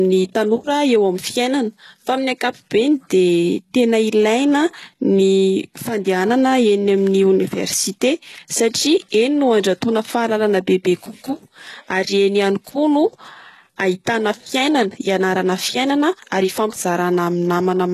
tanora eo amin'ny fiainana. Fa amin'ny ankapobeany dia tena ilaina ny fandehanana eny amin'ny oniversite. Satria eny no andrantoana fahalalana bebe kokoa. Ary eny ihany koa no ahitana fiainana- hianarana fiainana ary hifampizarana amin'ny namana